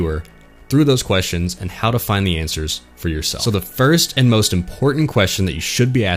viewer, through those questions and how to find the answers for yourself. So the first and most important question that you should be